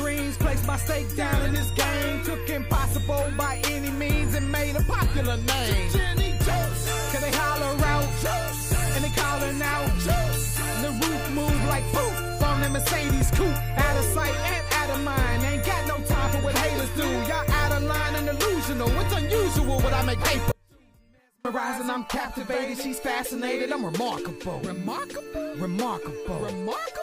dreams, place my stake down in this game. Took impossible by any means and made a popular name. Jenny Jones, they holler out, and they callin' out, and the roof move like poof on the Mercedes coupe. Out of sight and out of mind. Ain't got no time for what haters do. Y'all out of line and delusional. It's unusual what I make paper mesmerizing, I'm captivated. She's fascinated, I'm remarkable. Remarkable? Remarkable. Remarkable?